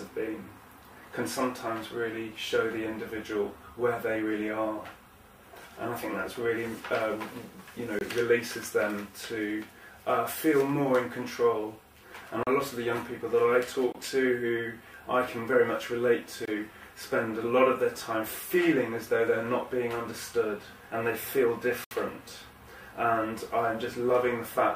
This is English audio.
have been, can sometimes really show the individual where they really are. And I think that's really, um, you know, releases them to uh, feel more in control. And a lot of the young people that I talk to who I can very much relate to spend a lot of their time feeling as though they're not being understood and they feel different and I'm just loving the fact